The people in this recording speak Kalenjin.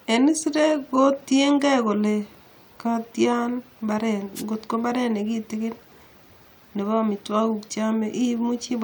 En isirek ko tienge kole katian mparet kot ko mparet nekitigin nepo amitwogikuk cheome imuchi